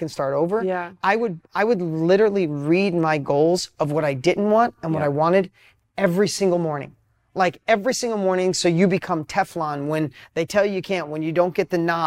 and start over, yeah, I would I would literally read my goals of what I didn't want and yeah. what I wanted every single morning. Like every single morning, so you become Teflon when they tell you you can't, when you don't get the nod,